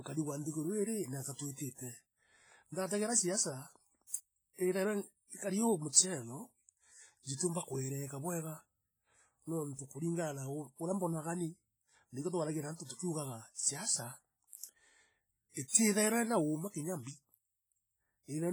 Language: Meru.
nkarigwa nthiguru ii ri? natea twitite. Ndategera ciaca, mch, iithairwa ikari oo muchetho jutiumba kwereeka bwega, nuntu kuringana na uurea mbonaga nii. na ikio twaragia na antu tukiugaga, ciaca, itiithairwa iina uuma kinya mbii, iithairwa